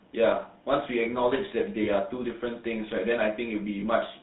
ya once we acknowledge that they are two different things right then I think it will be much